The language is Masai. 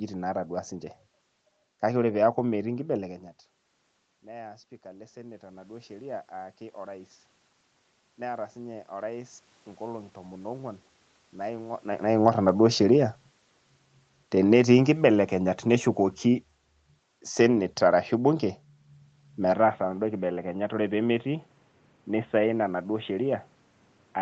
iwojiting' natadua sinche. Kake ore peeku metii nkibelekenyat, neya sipika le senate enaduo sheria aaki o rais. Neeta sinye o rais inkolong'i tomon ong'uan, naing'or enaduo sheria, tenetii nkibelekenyat, neshukoki senate arashu bunge ,metaasa naduo kibelekenyak. Ore pemetii, nisain enaduo sheria, aimie